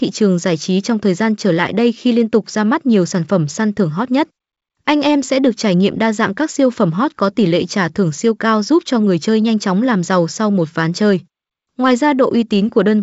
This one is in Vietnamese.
thị trường giải trí trong thời gian trở lại đây khi liên tục ra mắt nhiều sản phẩm săn thưởng hot nhất. Anh em sẽ được trải nghiệm đa dạng các siêu phẩm hot có tỷ lệ trả thưởng siêu cao giúp cho người chơi nhanh chóng làm giàu sau một ván chơi. Ngoài ra độ uy tín của đơn